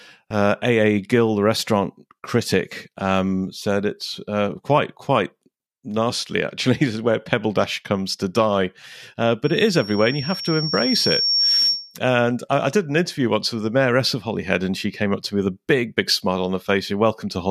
uh, A. A. Gill, the restaurant critic, um, said it's uh, quite quite nastily actually. is where pebble dash comes to die, uh, but it is everywhere, and you have to embrace it. And I, I, did an interview once with the mayoress of Holyhead, and she came up to me with a big, big smile on her face. She: welcome to